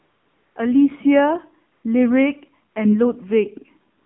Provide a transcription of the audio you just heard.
Alesia Lyric and Ludwig